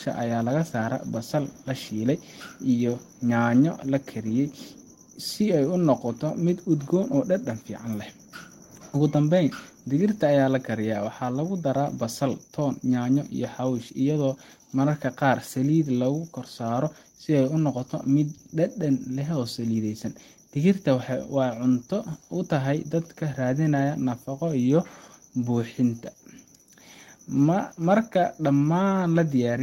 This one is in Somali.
ayaa laga saaraa basal la shiilay iyo yaanyo la kariyey si uu u noqdo mid udgoon oo dhadhan fiican leh. Ugu dambeyn, digirta ayaa la kariyaa. Waxaa lagu daraa basal, toon, yaanyo, iyo xawaash, iyadoo mararka qaar saliid yar lagu karsado si ay u noqoto mid dhadhan leh oo saliidaysan. Digirta waxay cunto u tahay dadka raadinaya nafaqo iyo cunto buuxisa. Marka dhammaan la diyaariyo,